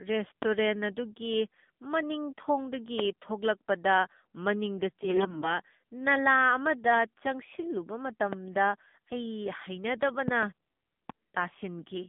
Restaurant ꯑꯗꯨꯒꯤ ꯃꯅꯤꯡ ꯊꯪꯡꯗꯒꯤ ꯊꯣꯛꯂꯛꯄꯗ, ꯃꯅꯤꯡꯗ ꯆꯦꯜꯂꯝꯕ ꯅꯂꯥ ꯑꯃꯗ ꯆꯪꯁꯤꯜꯂꯨꯕ ꯃꯇꯝꯗ ꯑꯩ ꯍꯩꯅꯗꯕꯅ ꯇꯥꯁꯟꯈꯤ꯫